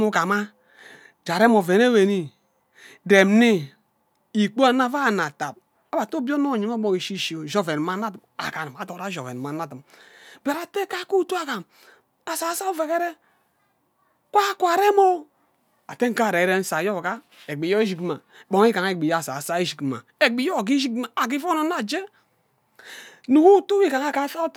mme ugama ja rem oven enwe rem nni ikpo anno avai anno atad abhe ate obie onno ivoo iyira obok ishi ishi nna ushi oven mme anno adim agam mme adot ashi oven mme anno adini but ate kake utu agam asasa ayo ufughore kwa karem ate kwa ka reh isa ayo oga egbi yo ishik mma gbon igaha egbi asaso yo ishik mma egbi yo ishik mma egi ivun onno aje nnuk utu nwo igaha asaso ayo ute